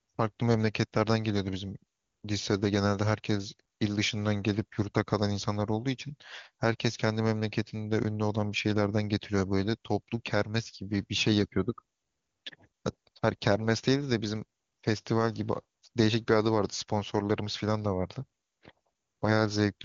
farklı memleketlerden geliyordu bizim lisede. Genelde herkes il dışından gelip yurtta kalan insanlar olduğu için herkes kendi memleketinde ünlü olan bir şeylerden getiriyor böyle. Toplu kermes gibi bir şey yapıyorduk. Hat- Her kermes değildi de bizim festival gibi değişik bir adı vardı. Sponsorlarımız falan da vardı. Bayağı zevkli